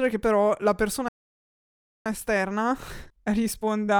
che però la persona esterna risponda